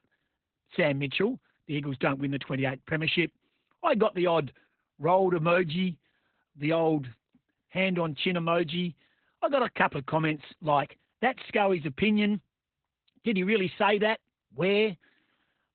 Sam Mitchell, the Eagles don't win the 28 Premiership. I got the odd rolled emoji, the old hand on chin emoji, I got a couple of comments like, that's Scully's opinion. Did he really say that? Where?